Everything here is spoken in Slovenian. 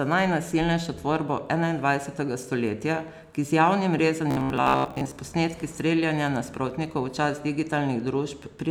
najnasilnejšo tvorbo enaindvajsetega stoletja, ki z javnim rezanjem glav in s posnetki streljanja nasprotnikov v čas digitalnih družb